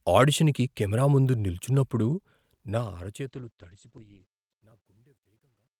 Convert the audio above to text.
ఆడిషన్‌కి camera ముందు నిల్చున్నప్పుడు నా అరచేతులు తడిసిపోయి నా గుండె వేగంగా